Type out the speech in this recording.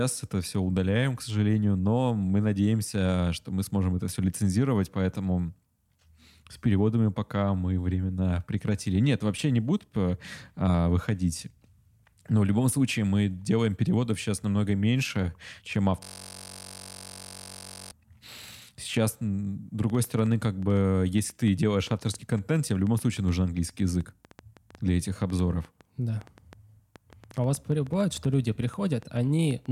сейчас это все удаляем, к сожалению, но мы надеемся, что мы сможем это все лицензировать, поэтому с переводами пока мы временно прекратили. Нет, вообще не будут э, а, выходить. Но в любом случае мы делаем переводов сейчас намного меньше, чем авторского сейчас, с другой стороны, как бы, если ты делаешь авторский контент, тебе в любом случае нужен английский язык для этих обзоров. Да. А у вас бывает, что люди приходят, они